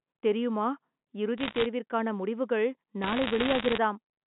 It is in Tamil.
தெரியுமா இறுதி தேர்விற்கான முடிவுகள் நாளை வெளியாகிறதாம்